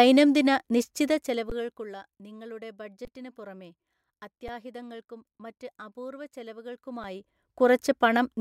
ദൈനംദിന നിശ്ചിത ചെലവുകൾക്കുള്ള നിങ്ങളുടെ ബഡ്ജറ്റിന് പുറമേ, അത്യാഹിതങ്ങൾക്കും മറ്റ് അപൂർവ ചെലവുകൾക്കുമായി കുറച്ച് പണം